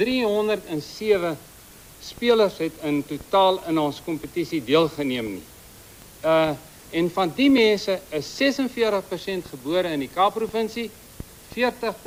307 spelers het in totaal in ons kompetisie deelgeneem nie. Eh uh, en van die mense is 46% gebore in die Kaap provinsie. 40%